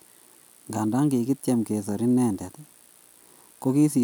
Nganda kikitiem kesor inendet, ko